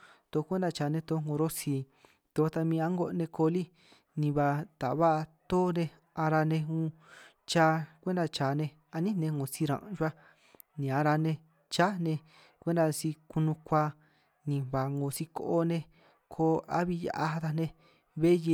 toj kwenta cha nej toj 'ngo rosi toj ta min a'ngo nej koo lí, ni ba ta ba toj nej ara nej un cha kwenta cha nej a'nínj nej nej 'ngo siran' ruhuaj, ni ara nej chá nej kwenta si kunukua ni ba 'ngo si-koo nej koo a'bi hia'aj ataj nej, bé hiej